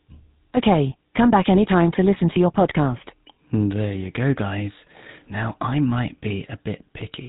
Okay, come back anytime to listen to your podcast. There you go, guys. Now, I might be a bit picky,